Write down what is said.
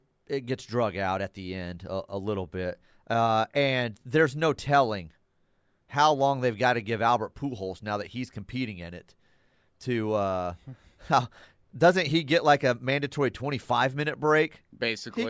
it gets drug out at the end a, a little bit. Uh, and there's no telling how long they've got to give Albert Pujols now that he's competing in it. To uh, doesn't he get like a mandatory 25 minute break? Basically, he